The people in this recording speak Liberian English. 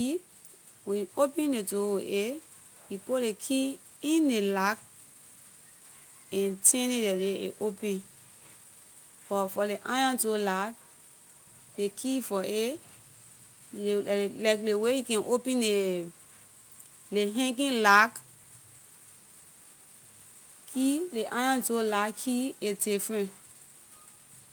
when you opening ley door with it, you put ley key in ley lock and turn it like this, aay open; but for ley iron door lock, ley key for it- like ley way you can open ley- hanging lock key, ley iron door lock key aay different.